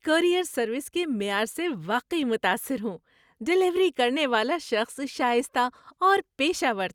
Courier service کے معیار سے واقعی متاثر ہوں۔ ڈیلیوری کرنے والا شخص شائستہ اور پیشہ ور